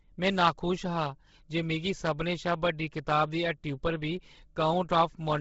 में नाखुश हा जे मिगी सभनें शा बड्डी कताबें दी हट्टी उप्पर बी "काउंट ऑफ